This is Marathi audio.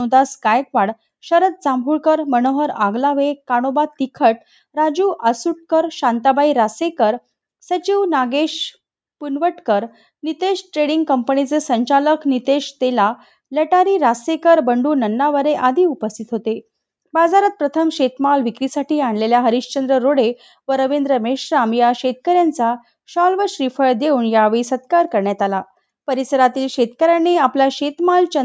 भानुदास गायकवाड शरद जांभूळकर मनोहर आगलावे काणोबा तिखट राजू आसुटकर शांताबाई रासेकर सचिव नागेश पुनवटकर नितेश ट्रेडिंग कंपनीचे संचालक नितेश तेला लटारी रासेकर बंडू नन्नावरे आदी उपस्थित होते बाजारात प्रथम शेतमाल विक्रीसाठी आणलेल्या हरिश्चंद्र रोडे व रवींद्र मेश्राम या शेतकऱ्यांचा शॉल व श्रीफळ देऊन यावेळी सत्कार करण्यात आला परिसरातील शेतकऱ्यांनी आपला शेतमाल